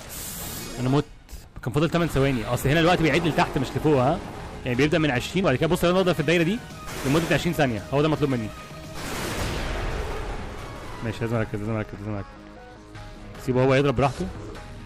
كان فاضل 8 ثواني اصل هنا الوقت بيعيد لتحت مش لفوق ها يعني بيبدا من 20 وبعد كده بص انا في الدايره دي لمده 20 ثانيه هو ده مطلوب مني ماشي لازم اركز لازم اركز لازم اركز سيبه هو يضرب براحته